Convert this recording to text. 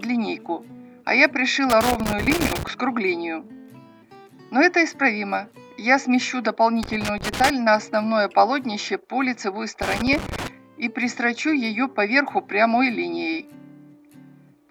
линейку, а я пришила ровную линию к скруглению. Но это исправимо. Я смещу дополнительную деталь на основное полотнище по лицевой стороне и пристрочу ее поверху прямой линией.